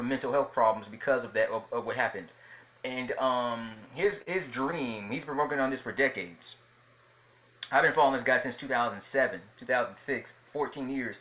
from mental health problems because of that of, of what happened. And um, his his dream, he's been working on this for decades I've been following this guy since 2007, 2006, 14 years.